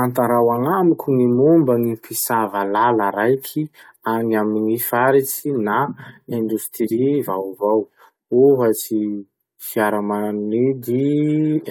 Tantarao agnamako gny momba gny mpisava lala raiky any amy gny faritsy na indostria vaovao. Ohatsy fiaramanidy,